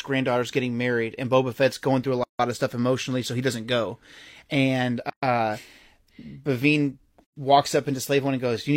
granddaughter's getting married, and Boba Fett's going through a lot of stuff emotionally, so he doesn't go, and uh, Beviin walks up into Slave One and goes, "You